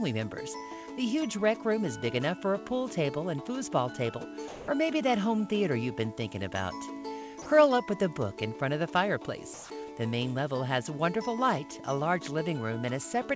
members. The huge rec room is big enough for a pool table and foosball table, or maybe that home theater you've been thinking about. Curl up with a book in front of the fireplace. The main level has wonderful light, a large living room, and a separate